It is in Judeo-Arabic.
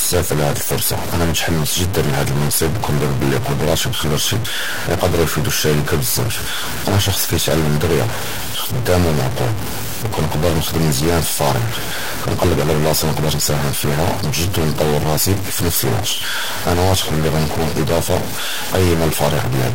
בְּזַאפ עַלַהָא אִל-פְרְסָה, אֲנַא מְתַחַמֵּס גְּדִידָא לְהַדִּי מֻנְצִיב וְקִנְצְנְ בְּלִי קְדְרָתִי וְחִ'בְּרָתִי יִקְדְרוּ יְפִידוּ אִל-שֶּׁרְקָה בְּזַאפ, אֲנַא שְחְס קִיְתְעַלֵּם דּוּגְ'יָא חְדָּאמ וְמַעְקוּל וְקִנְצְנְ נִחְדַּם מְזְיַאן פִי פְרִיקּ, קִנְקַלַּבּ עַלַהָא בְּלַאסְתּא נִקְדַר נִסְּהַם פִיהָ בְּגַד וְנִתְטַווּר רַסִי בְּנַפְס אַל-וַקְתּ, אֲנַא וַתִ'ק בְּלִי גַנְכּוּן אִדְפַּה קִיֵּימָה לִל-פְרִיקּ דִיַּלְכּוּם.